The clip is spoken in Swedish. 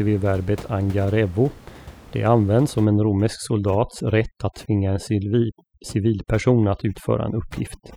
vi verbet angarevo. Det används om en romersk soldats rätt att tvinga en civilperson att utföra en uppgift.